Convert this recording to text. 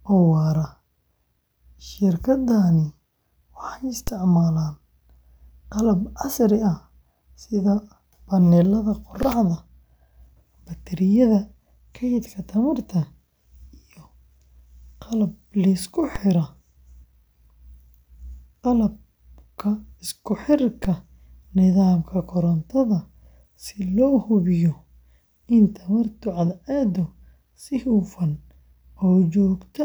oo waara. Shirkadahani waxay isticmaalaan qalab casri ah sida panelada qoraxda, batariyada keydka tamarta, iyo qalabka isku xirka nidaamka korontada si loo hubiyo in tamarta cadceeddu si hufan oo joogto